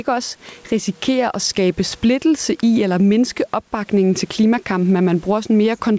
ikke også risikere at skabe splittelse i eller mindske opbakningen til klimakampen, at man bruger sådan mere